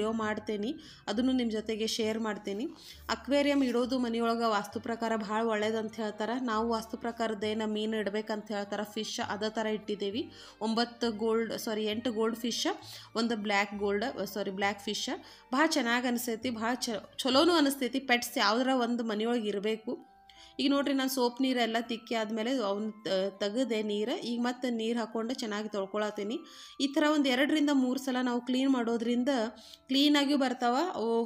video ಮಾಡ್ತೀನಿ ಅದನ್ನು ನಿಮ್ಮ ಜೊತೆಗೆ ಶೇರ್ ಮಾಡ್ತೀನಿ ಅಕ್ವೇರಿಯಂ ಇಡೋದು ಮನೆಯೊಳಗೆ ವಾಸ್ತು ಪ್ರಕಾರ ಭಾಳ ಒಳ್ಳೇದಂತ ಹೇಳ್ತಾರೆ ನಾವು ವಾಸ್ತು ಪ್ರಕಾರದ್ದೇನು ಮೀನು ಇಡಬೇಕಂತ ಹೇಳ್ತಾರೆ ಫಿಶ್ ಅದೇ ಥರ ಇಟ್ಟಿದ್ದೀವಿ ಒಂಬತ್ತು ಗೋಲ್ಡ್ ಸಾರಿ ಎಂಟು ಗೋಲ್ಡ್ ಫಿಶ್ ಒಂದು black gold sorry black fish ಭಾಳ ಚೆನ್ನಾಗಿ ಅನಿಸ್ತೈತಿ ಭಾಳ ಚ ಚಲೋನೂ ಅನಿಸ್ತೈತಿ ಪೆಟ್ಸ್ ಯಾವ್ದಾರ ಒಂದು ಮನೆಯೊಳಗೆ ಇರಬೇಕು ಈಗ ನೋಡ್ರಿ ನಾನು ಸೋಪ್ ನೀರೆಲ್ಲ ತಿಕ್ಕಿ ಆದಮೇಲೆ ಅವ್ನು ತೆಗೆದೆ ನೀರು ಈಗ ಮತ್ತೆ ನೀರು ಹಾಕೊಂಡು ಚೆನ್ನಾಗಿ ತೊಳ್ಕೊಳತ್ತೀನಿ ಈ ಥರ ಒಂದು ಎರಡರಿಂದ ಮೂರು ಸಲ ನಾವು ಕ್ಲೀನ್ ಮಾಡೋದ್ರಿಂದ ಕ್ಲೀನಾಗಿಯೂ ಬರ್ತಾವ ಅವು